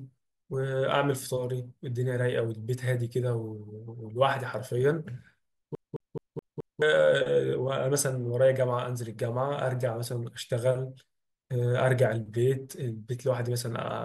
واعمل فطاري والدنيا رايقه والبيت هادي كده و- ولوحدي حرفيا و- ومثلا ورايا جامعه انزل الجامعه ارجع مثلا اشتغل آه، ارجع البيت البيت لوحدي مثلا